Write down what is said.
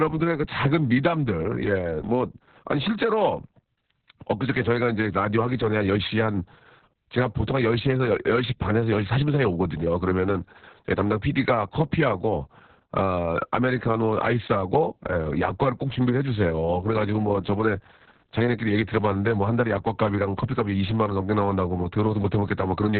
여러분들의 그 작은 미담들. 예, 뭐, 아니, 실제로, 엊그저께 저희가 이제 라디오 하기 전에 한 10시 한, 제가 보통 한 10시에서 10, 시 반에서 10시 40분 사이에 오거든요. 그러면은 저희 담당 PD가 커피하고, 아, 아메리카노 아이스하고, 예, 약과를 꼭 준비를 해주세요. 그래가지고 뭐 저번에 자기네끼리 얘기 들어봤는데 뭐 한 달에 약과값이랑 커피값이 20만 원 넘게 나온다고 뭐들어서못 해먹겠다 뭐 그런